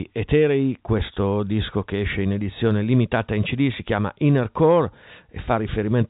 eterei. Questo disco che esce in edizione limitata in CD si chiama Inner Core e fa riferimento